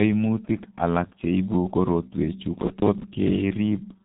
Koimutik alak cheibu korotwechuu kotot keriib